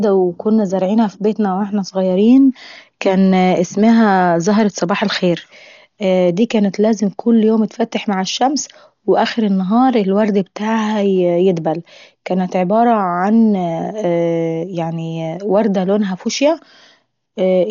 وكنا زراعينها في بيتنا واحنا ظغيرين كان اسميها زهرة صباح الخير، دي كانت لازم اتفتح كل يوم مع الشمس واخر انلهار الورد ابتاعها يدبل. كانت عبارة عن يعني وردة لونها فوشيا، واللون